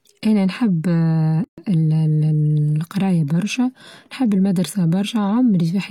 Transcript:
أنا نحب آآ ال-ال-القراية برشا نحب المدرسة برشا عمري في